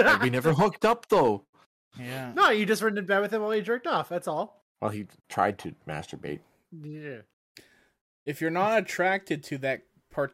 we never hooked up though. Yeah. No, you just went in bed with him while he jerked off. That's all. Well, he tried to masturbate. Yeah. If you're not attracted to that